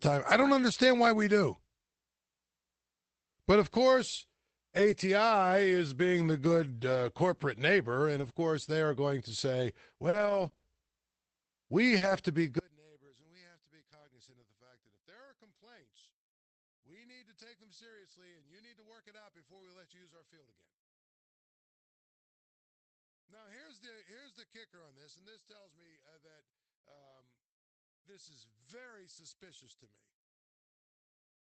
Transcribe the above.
time. I don't understand why we do. But of course, ATI is being the good uh, corporate neighbor. And of course, they are going to say, well, we have to be good neighbors and we have to be cognizant of the fact that if there are complaints we need to take them seriously, and you need to work it out before we let you use our field again. Now, here's the here's the kicker on this, and this tells me uh, that um, this is very suspicious to me.